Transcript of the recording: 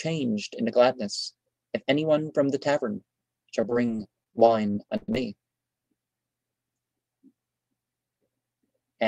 changed into gladness if anyone from the tavern shall bring wine unto me.